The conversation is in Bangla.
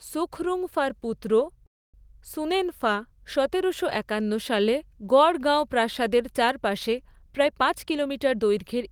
সুখরুংফার পুত্র সুনেনফা সতেরোশো একান্ন সালে গড়গাঁও প্রাসাদের চারপাশে প্রায় পাঁচ কিলোমিটার দৈর্ঘ্যের